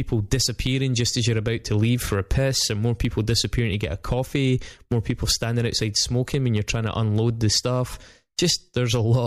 people disappearing just as you're about to leave for a piss, and more people disappearing to get a coffee, more people standing outside smoking when you're trying to unload the stuff. Just there's a lot